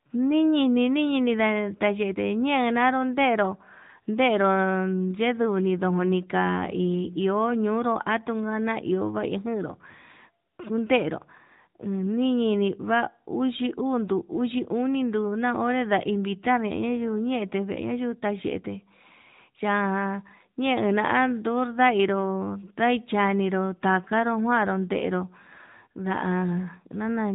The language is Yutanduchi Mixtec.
Niñi niñi natayete ñedaro yenro, yenro ndeduni nuni ka'a kai iho ñunru atujani iho nai njeró kunderu ini iyinga uxii uu nduu uxi una onré nda invtar ñadayuñe, tevee nakundaxhete ya'a ñeda undañairo ho chaninró takaro kuan, kanro tenro nda'a